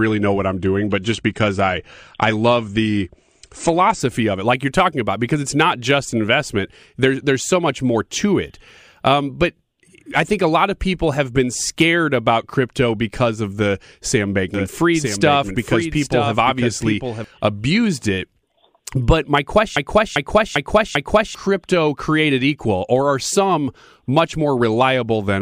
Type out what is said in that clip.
really know what I'm doing, but just because I I love the philosophy of it, like you're talking about, because it's not just investment. There's there's so much more to it. Um, but I think a lot of people have been scared about crypto because of the Sam Bankman Fried stuff, because people have obviously abused it. But my question crypto created equal, or are some much more reliable than